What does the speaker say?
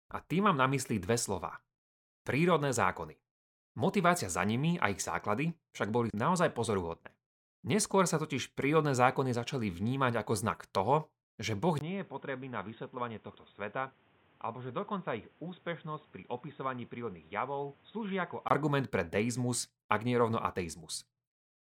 A tým mám na mysli dve slová. Prírodné zákony. Motivácia za nimi a ich základy však boli naozaj pozoruhodné. Neskôr sa totiž prírodné zákony začali vnímať ako znak toho, že Boh nie je potrebný na vysvetľovanie tohto sveta alebo že dokonca ich úspešnosť pri opisovaní prírodných javov slúži ako argument pre deizmus, ak nie rovno ateizmus.